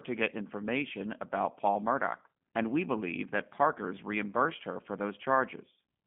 to get information about Paul Murdaugh. And we believe that Parker's reimbursed her for those charges.